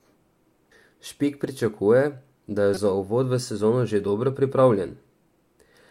Špik pričakuje, da je za uvod v sezono že dobro pripravljen.